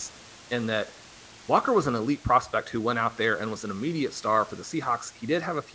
in that Walker was an elite prospect who went out there and was an immediate star for the Seahawks. He did have a